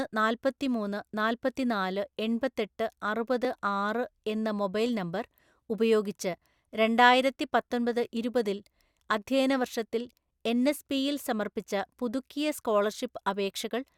നാൽപ്പത്തിമൂന്ന് നാൽപ്പത്തിനാല് എൺപത്തെട്ട് അറുപത് ആറ് എന്ന മൊബൈൽ നമ്പർ ഉപയോഗിച്ച് രണ്ടായിരത്തിപ്പത്തൊൻപത് ഇരുപതിൽ അധ്യയനവർഷത്തിൽ എൻ എസ് പിയിൽ സമർപ്പിച്ച പുതുക്കിയ സ്‌കോളർഷിപ്പ് അപേക്ഷകൾ